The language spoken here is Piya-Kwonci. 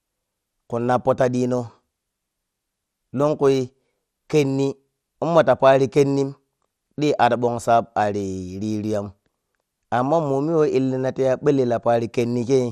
khu nappo taɗino loonkui khenni ummata pari khennikei